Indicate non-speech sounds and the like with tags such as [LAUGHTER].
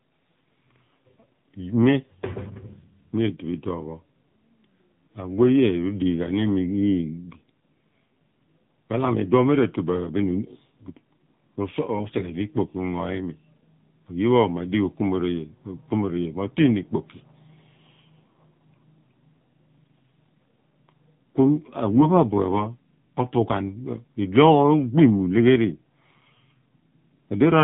mi, mi odi- bidoun a we ye ru chi gha l mi libi ghala mo lehuon mi ra tu bo ephen nuin [UNINTELLIGIBLE] osighe ikpoki o ngo imi. mo oye pho opho ma dighi okumoroye mo ti in ikpoki ku awe pho abu phe pho opu ghan ilo ogbi miule ghe ri a diroor